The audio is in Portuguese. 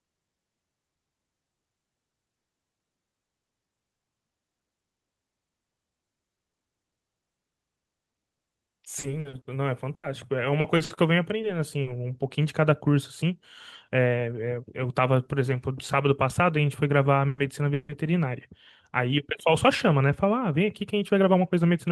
Sim, né? Não, é fantástico. É uma coisa que eu venho aprendendo, assim, um pouquinho de cada curso, assim. É, é, eu tava, por exemplo, sábado passado, a gente foi gravar a medicina veterinária. Aí o pessoal só chama, né? Fala, ah, vem aqui que a gente vai gravar uma coisa da medicina